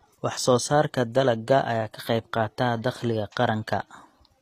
Wax-soo-saarka dalagga ayaa ka qayb qaata dakhliga qaranka.